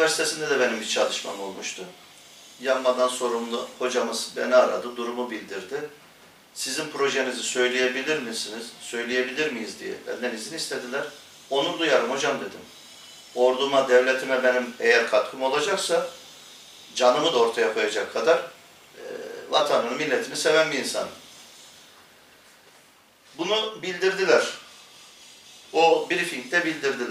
Üniversitesi'nde de benim bir çalışmam olmuştu. Yanmadan sorumlu hocamız beni aradı, durumu bildirdi. Sizin projenizi söyleyebilir misiniz, söyleyebilir miyiz diye benden izin istediler. Onu duyarım hocam dedim orduma, devletime benim eğer katkım olacaksa canımı da ortaya koyacak kadar e, vatanını, milletini seven bir insan. Bunu bildirdiler. O briefingde bildirdiler.